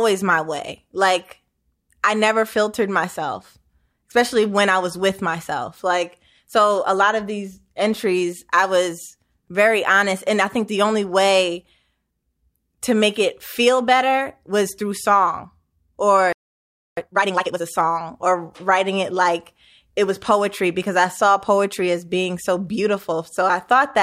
always my way. Like I never filtered myself, especially when I was with myself. Like so, a lot of these entries, I was very honest. And I think the only way to make it feel better was through song or writing like it was a song or writing it like it was poetry because I saw poetry as being so beautiful. So I thought that